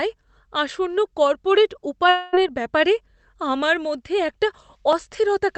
আসন্ন কর্পোরেট উপার্জনের ব্যাপারে আমার মধ্যে একটা অস্থিরতা